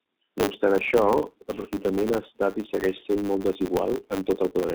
No obstant això, l'aprofitament ha estat i segueix sent molt desigual en tot el